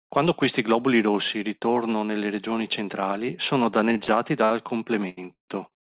Quando questi globuli rossi ritorno nelle regioni centrali, sono danneggiati dal complemento.